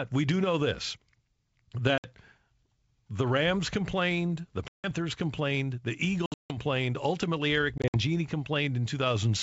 we do know this that the Rams complained, the Panthers complained, the Eagles complained. Ultimately, Eric Mangini complained in 2007,